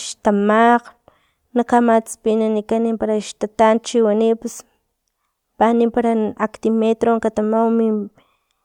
xtamakgn na kamatsapanikan xtatan chiwani pus mani para akgtim metro katamau min